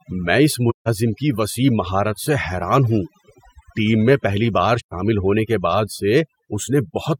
میں اس ملازم کی وسیع مہارت سے حیران ہوں – ٹیم میں پہلی بار شامل ہونے کے بعد سے اس نے بہت